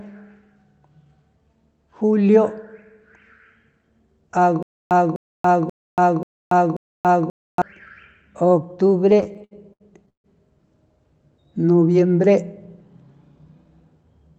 julio', agosto', octubre', noviembre',